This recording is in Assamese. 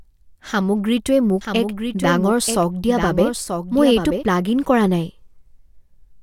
সামগ্ৰীটোৱে মোক এক ডাঙৰ শ্বক দিয়া বাবে মই এইটো প্লাগ ইন কৰা নাই